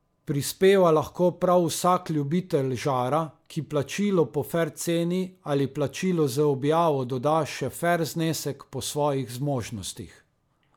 Prispeva lahko prav vsak ljubitelj žara, ki plačilu po fer ceni ali plačilu z objavo doda še fer znesek po svojih zmožnostih.